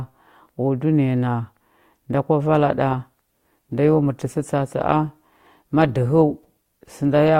o dunəya na nda kwa vala ɗa nda yo mərtə sə tsa atsa a ma dəhə sə nda ya